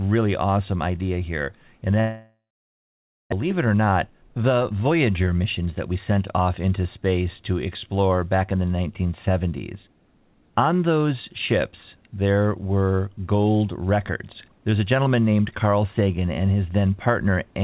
really awesome idea here, and that believe it or not, the Voyager missions that we sent off into space to explore back in the 1970s. On those ships, there were gold records. There's a gentleman named Carl Sagan and his then partner